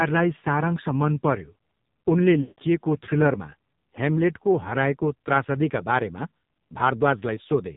सारांश मन पऱ्यो, उनले लेखिएको थ्रिलरमा ह्यामलेटको हराएको त्रासदीका बारेमा भारद्वाजलाई सोधे।